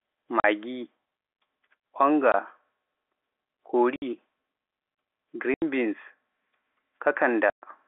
maggi, onga, kori, greenbeans, kakaanda,